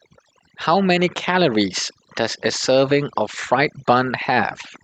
how many calories does a serving of Fried Bun have